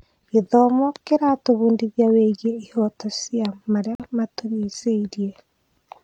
Gĩthomo kĩratũbundithia wĩgiĩ ihooto cia marĩa matũrigicĩirie.